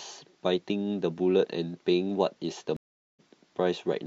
just biting the bullet and paying what is the price right